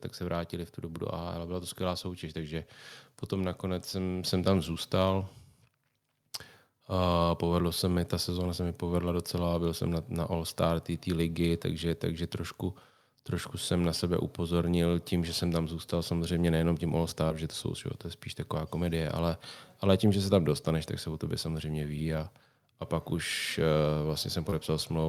tak se vrátili v tu dobu do AHL. Byla to skvělá soutěž, takže potom nakonec jsem, jsem tam zůstal. A povedlo se mi, ta sezóna se mi povedla docela, byl jsem na, na All-Star té ligy, takže, takže trošku, trošku jsem na sebe upozornil tím, že jsem tam zůstal samozřejmě nejenom tím All-Star, že to jsou že to je spíš taková komedie, ale, ale tím, že se tam dostaneš, tak se o tobě samozřejmě ví a, a pak už eh, vlastně jsem podepsal smlouvu